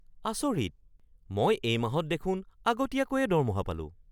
আচৰিত! মই এই মাহত দেখোন আগতীয়াকৈয়ে দৰমহা পালোঁ!